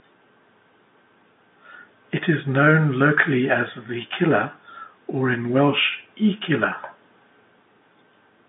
It is known locally as 'The Killer' or in Welsh 'Y Killer'.